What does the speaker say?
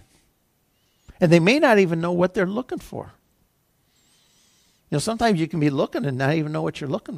and they may not even know what they're looking for. You know, sometimes you can be looking and not even know what you're looking